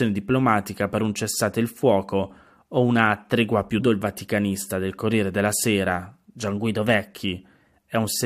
diplomatica per un cessate il fuoco o una tregua più il vaticanista del Corriere della Sera, Gian Guido Vecchi, è un